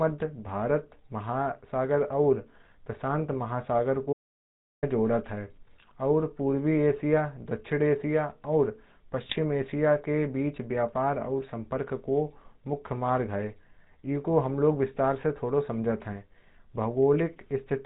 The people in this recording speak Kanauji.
भारत महासागर और प्रशांत महासागर को में जोड़ता है। और पूर्वी एशिया दक्षिणी एशिया और पश्चिमी एशिया के बीच व्यापार। और सम्पर्क का मुख्य मार्ग है। अब हम इसके बारे में विस्तृत रूप से समझते हैं। भौगोलिक स्थिति